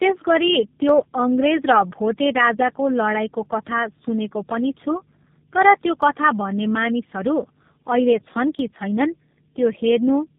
गरी त्यो अङ्ग्रेज र भोटे राजाको लडाइँको कथा सुनेको पनि छु तर त्यो कथा भन्ने मानिसहरू अहिले छन् कि छैनन् त्यो हेर्नु,